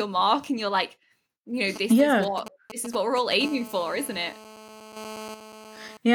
your mark and you're like, you know, this yeah. is what this is what we're all aiming for, isn't it? Yeah,